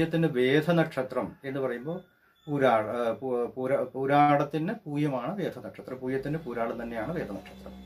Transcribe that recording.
പൂയത്തിൻ്റെ വേദ നക്ഷത്രം എന്ന് പറയുമ്പോൾ പൂരാട പൂരാ പൂരാടത്തിന് പൂയമാണ് വേദ നക്ഷത്രം പൂയത്തിൻ്റെ പൂരാടം തന്നെയാണ് വേദ നക്ഷത്രം